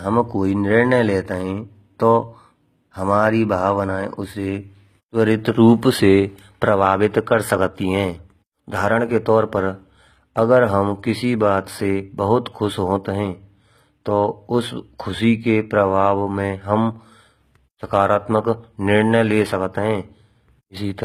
हम कोई निर्णय लेता है तो हमारी भावनायें उसे वारित रूप से प्रभावित कर सकती हैं। धारण के तौर पर अगर हम किसी बात से बहुत खुश होत हैं, तो उसे खुशी के प्रभाव में हम नकारात्मक निर्णय ले सकते हैं। इसी